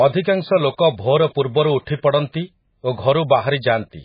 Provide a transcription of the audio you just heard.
ଅଧିକାଂଶ ଲୋକ ଭୋର ପୂର୍ବରୁ ଉଠିପଡ଼ନ୍ତି ଓ ଘରୁ ବାହାରି ଯାଆନ୍ତି ।